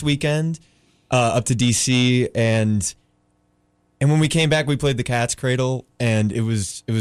weekend uh, up to DC and and when we came back, we played the Cat's Cradle, and it was it was